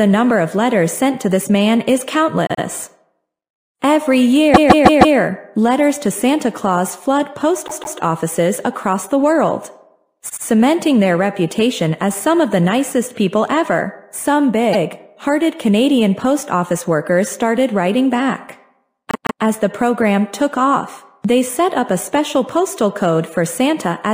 number of letters sent to this man is countless. Every year, letters to Santa Claus flood post offices across the world, cementing their reputation as some of the nicest people ever. Some big-hearted Canadian post office workers started writing back. As the program took off, they set up a special postal code for Santa as